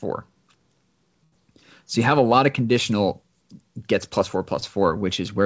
four. So you have a lot of conditional gets plus four, plus four, which is where